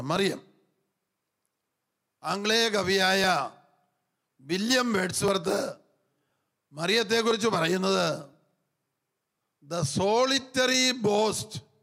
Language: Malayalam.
മറിയം ആംഗ്ലേയ കവിയായ വില്യം വേഡ്സ്വർത്ത് മറിയത്തെക്കുറിച്ച് പറയുന്നത് ദ സോളിറ്ററി ബോസ്റ്റ്